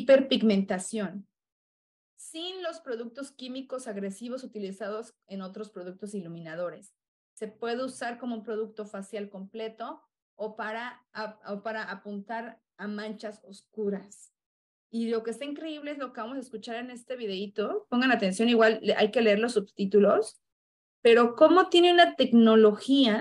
hiperpigmentación, sin los productos químicos agresivos utilizados en otros productos iluminadores. Se puede usar como un producto facial completo o para, o para apuntar a manchas oscuras. Y lo que está increíble es lo que vamos a escuchar en este videito. Pongan atención, igual hay que leer los subtítulos. Pero cómo tiene una tecnología,